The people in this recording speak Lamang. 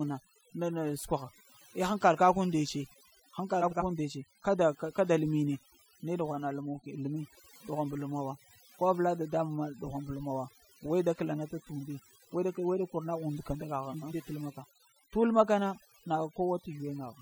na skwagha, eh hankal ka kun nde tse, hankal kakun nde tse, kada k' kada ləmi ne, ne ɗughwa nuka lemi ɗughwan ba lema wa, ko avəla dadamuŋ na ɗughwan ba ləem wa, we da kəlana ta tundi, we da kor na unde nda ka ŋde t'ləem ka, tu ləema ka na na kowa ta zləwina ha